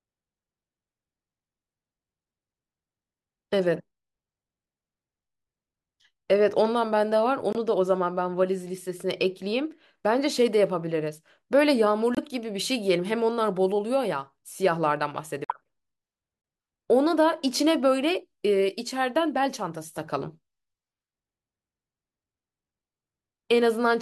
Evet. Evet ondan bende var. Onu da o zaman ben valiz listesine ekleyeyim. Bence şey de yapabiliriz. Böyle yağmurluk gibi bir şey giyelim. Hem onlar bol oluyor ya. Siyahlardan bahsediyorum. Ona da içine böyle e, içeriden bel çantası takalım. En azından